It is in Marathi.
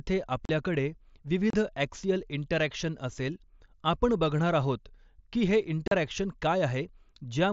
आपल्याकडे विविध ॲक्सियल इंटरॅक्शन असेल आपण बघणार आहोत की हे इंटरॅक्शन काय आहे